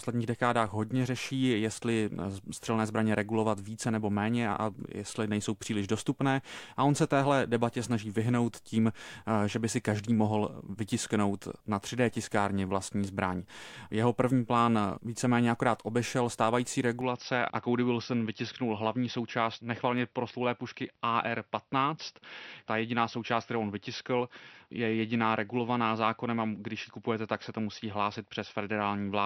posledních dekádách hodně řeší, jestli eh, střelné zbraně regulovat více nebo méně a jestli nejsou příliš dostupné. A on se téhle debatě snaží vyhnout tím, eh, že by si každý mohl vytisknout na 3D tiskárně vlastní zbraň. Jeho první plán víceméně akorát obešel stávající regulace a Cody Wilson vytisknul hlavní součást nechvalně proslulé pušky AR-15. Ta jediná součást, kterou on vytiskl, je jediná regulovaná zákonem a když ji kupujete, tak se to musí hlásit přes federální